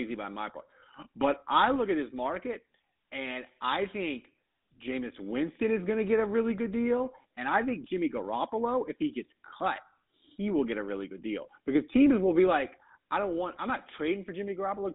by my part. But I look at this market and I think Jameis Winston is going to get a really good deal and I think Jimmy Garoppolo if he gets cut, he will get a really good deal because teams will be like, "I don't want I'm not trading for Jimmy Garoppolo